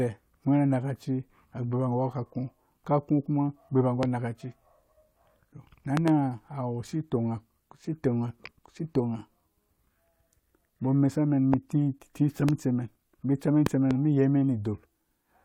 agwerha anakaci agbuba gu akakũ-kakũ kuma gbuba gu anakaci na manha asi tongha asi tongha asi tongha. ubo mesa men mentitsam itsiman ba isam men itsi men men yeimen idor